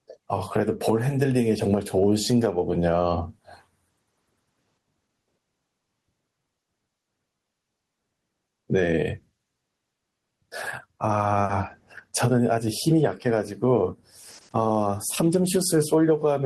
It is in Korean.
아, 그래도 볼 핸들링이 정말 좋으신가 보군요. 네. 아, 저는 아직 힘이 약해가지고, 아, 3점 슛을 쏘려고